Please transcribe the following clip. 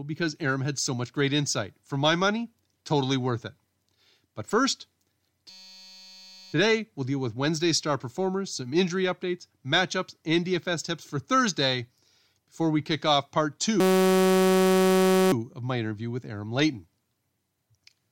because Aram had so much great insight. For my money, totally worth it. But first, Today, we'll deal with Wednesday's star performers, some injury updates, matchups, and DFS tips for Thursday before we kick off part two of my interview with Aram Leighton.